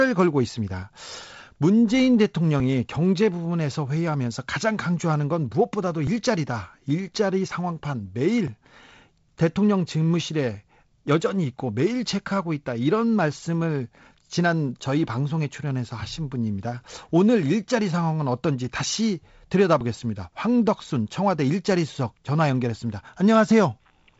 걸고 있습니다. 문재인 대통령이 경제 부분에서 회의하면서 가장 강조하는 건 무엇보다도 일자리다. 일자리 상황판 매일 대통령 직무실에 여전히 있고 매일 체크하고 있다. 이런 말씀을 지난 저희 방송에 출연해서 하신 분입니다. 오늘 일자리 상황은 어떤지 다시 들여다보겠습니다. 황덕순 청와대 일자리 수석 전화 연결했습니다. 안녕하세요.